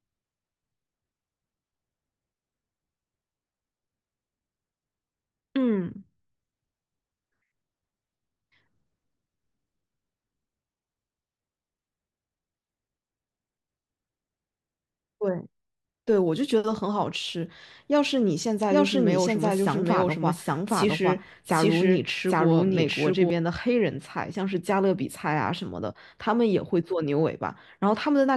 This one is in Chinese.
嗯，对。对，我就觉得很好吃。要是你现在就是没有什么想法的话，其实假如你吃过美国这边的黑人菜，像是加勒比菜啊什么的，他们也会做牛尾巴，然后他们的那